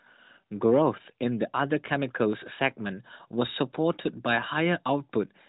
growth in the other chemicals segment was supported by higher output